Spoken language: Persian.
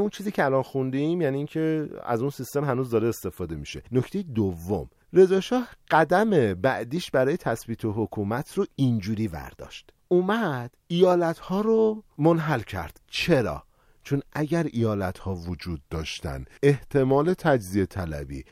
اون چیزی که الان خوندیم یعنی که از اون سیستم هنوز داره استفاده میشه نکته دوم رضاشاه قدم بعدیش برای تثبیت حکومت رو اینجوری ورداشت اومد ایالت ها رو منحل کرد چرا چون اگر ایالت ها وجود داشتن احتمال تجزیه طلبی